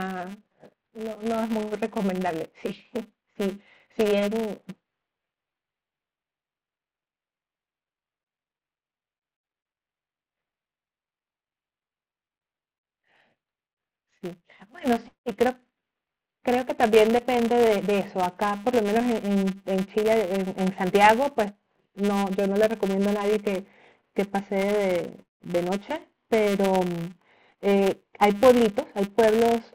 ah, no, no es muy recomendable. Sí, sí. Si bien Sí, bueno, sí, creo, creo que también depende de, de eso. Acá, por lo menos en, en- en Chile, en, en Santiago, pues no, yo no le recomiendo a nadie que, que pase de, de noche, pero mm, eh, hay pueblitos, hay pueblos,